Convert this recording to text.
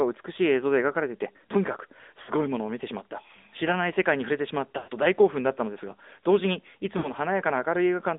が美しい映像で描かれていてとにかくすごいものを見てしまった知らない世界に触れてしまったと大興奮だったのですが同時にいつの華やかな明るい映画館